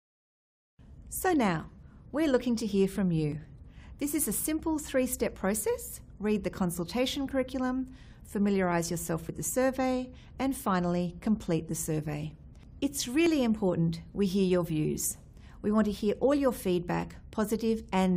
So now, we're looking to hear from you. This is a simple three-step process. Read the consultation curriculum, familiarise yourself with the survey, and finally complete the survey. It's really important we hear your views. We want to hear all your feedback, positive and